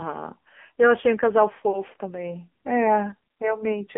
Aham. Eu achei um casal fofo também. É, realmente.